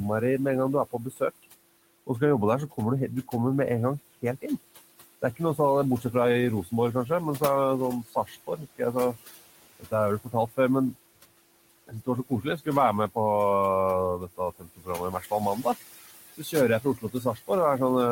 innmari med en gang du er på besøk og skal jobbe der, så kommer du, du kommer med en gang helt inn. Det er ikke noe sånn, Bortsett fra i Rosenborg, kanskje, men så, er sånn Sarpsborg husker jeg så Dette har jeg vel fortalt før, men jeg syns det var så koselig. Jeg skulle være med på dette TV 2-programmet Matchball mandag. Så kjører jeg fra Oslo til Sarpsborg og er sånn